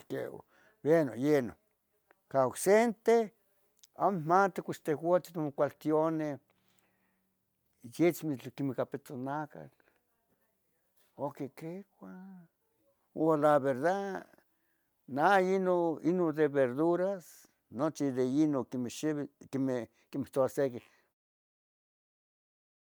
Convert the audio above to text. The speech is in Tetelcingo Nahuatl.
queua, bueno, bueno cah ocsente amo inamati cox tehuatzin tomocualtione yeh <> pitzonacatl ocquiquicua, uan la verda na inon de verduras nochi de inon quemeh xivitl, quemeh, quemeh touah seque, mosque sa xivitl, pero sabor